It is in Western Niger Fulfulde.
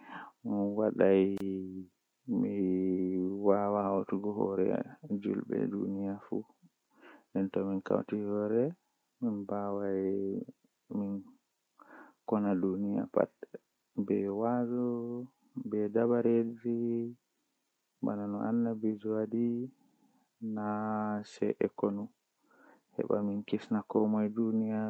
kanjum